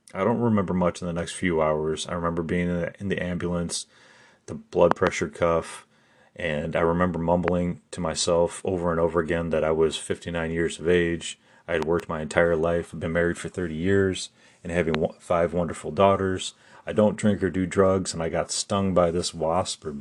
I don't remember much in the next few hours. I remember being in the, in the ambulance, the blood pressure cuff, and I remember mumbling to myself over and over again that I was 59 years of age. I had worked my entire life, been married for 30 years, and having five wonderful daughters. I don't drink or do drugs, and I got stung by this wasp or